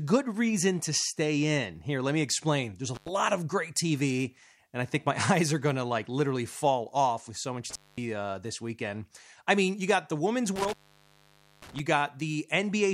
good reason to stay in. Here, let me explain. There's a lot of great TV, and I think my eyes are gonna like literally fall off with so much TV uh, this weekend. I mean, you got the Women's you got the NBA